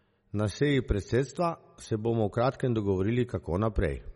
Na seji predsedstva se bomo v kratkem dogovorili, kako naprej.